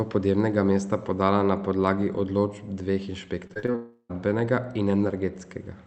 odjemnega mesta podala na podlagi odločb dveh inšpektorjev, gradbenega in energetskega.